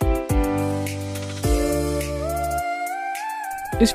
इस